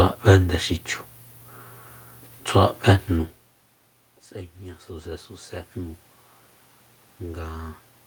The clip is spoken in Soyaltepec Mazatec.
b'é ndexichu tsjua b'é jnu s'ejña susesuse jnu nga